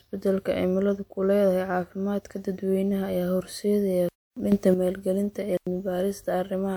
isbeddelka cimiladu ku leedahay caafimaadka dadweynaha ayaa horseedaya kordhinta maalgelinta cilmi baarista arrimaha